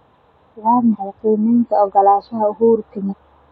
Waa maxay qiimeynta oggolaanshaha uhuru kenyatta?